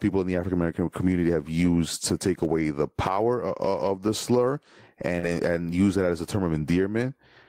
people in the African American community have used to take away the power of, uh, uh, of the slur and and use that as a term of endearment.